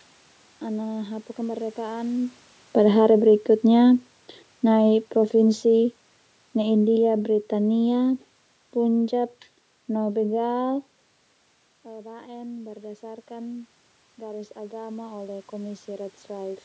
pada hari berikutnya nai provinsi nai india Britania tunjam no begal al baen bedasarkan garis agama oleh komisi riclife.